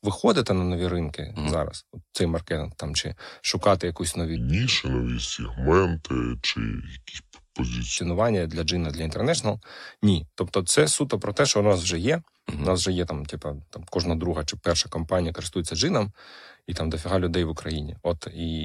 виходити на нові ринки mm-hmm. зараз, цей маркетинг там чи шукати якусь нові ніші, нові сегменти, чи якісь позиціонування для джина для інтернешнл. Ні. Тобто, це суто про те, що у нас вже є. Mm-hmm. У нас вже є там, типа там кожна друга чи перша компанія користується джином, і там дофіга людей в Україні. От і